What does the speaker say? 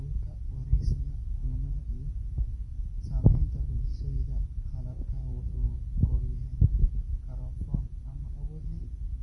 iskuulka, wareysiyada, kulamada, iyo sameynta muusikada. Qalabkani wuxuu ka koobanyahay makarafoon awood leh